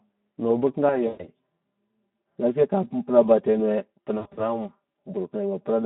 na uwa bu kinga ya chika pma ba tenwe pna pran burpmai ba pra